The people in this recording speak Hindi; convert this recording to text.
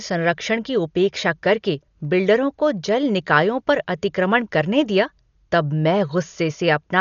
संरक्षण की उपेक्षा कर के बिल्डरों को जल निकायों पर अतिक्रमण करने दिया तब मैं गुस्से से अपना